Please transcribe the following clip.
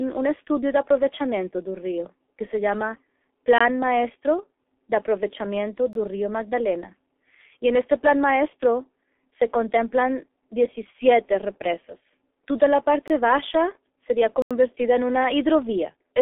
un, estudio de aprovechamiento del río que se llama Plan Maestro de Aprovechamiento del Río Magdalena. Y en este plan maestro se contemplan 17 represas. Toda la parte baja sería convertida en una hidrovía.